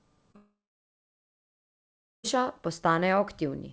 postanejo aktivni.